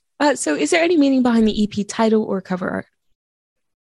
Uh, so, is there any meaning behind the EP title or cover art?